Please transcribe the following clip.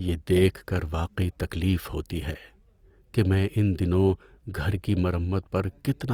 یہ دیکھ کر واقعی تکلیف ہوتی ہے کہ میں ان دنوں گھر کی مرمت پر کتنا